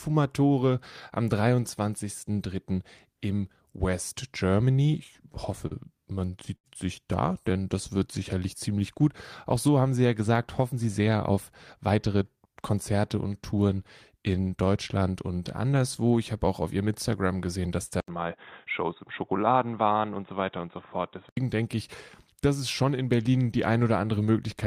Fumatore am 23.03. im West Germany. Ich hoffe, man sieht sich da, denn das wird sicherlich ziemlich gut. Auch so haben sie ja gesagt, hoffen sie sehr auf weitere Konzerte und Touren in Deutschland und anderswo. Ich habe auch auf ihrem Instagram gesehen, dass dann mal Shows im Schokoladen waren und so weiter und so fort. Deswegen denke ich, dass es schon in Berlin die ein oder andere Möglichkeit